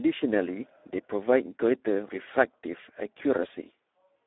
additionally they provide greater refractive accuracy